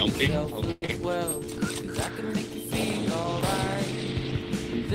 jumping. Okay. Well, cause I can make you feel alright.